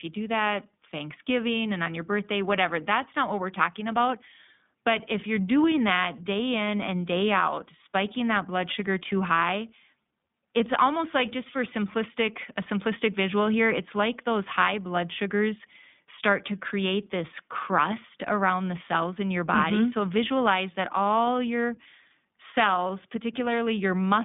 you do that, Thanksgiving and on your birthday, whatever, that's not what we're talking about. But if you're doing that day in and day out, spiking that blood sugar too high, it's almost like just for simplistic a simplistic visual here, it's like those high blood sugars start to create this crust around the cells in your body. Mm-hmm. So visualize that all your cells, particularly your muscle